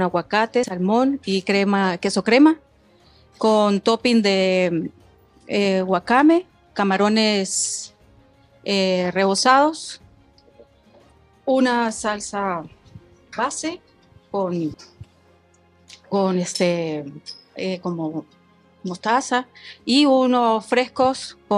aguacate, salmón y crema, queso crema, con topping de eh, camarones eh, rebozados, una salsa base con, con este, eh, como mostaza y unos frescos